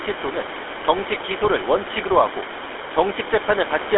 또는 정식 기소를 원칙으로 하고 정식 재판을 받지